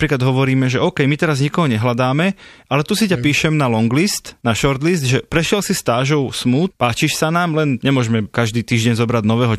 napríklad hovoríme, že OK, my teraz nikoho nehľadáme, ale tu si ťa mhm. píšem na longlist, na shortlist, že prešiel si stážou smut, páčiš sa nám, len nemôžeme každý týždeň zobrať nového